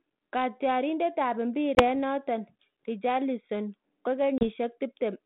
Katrayindet ab mpiret noton, Richarlison ko kenyisiek tiptem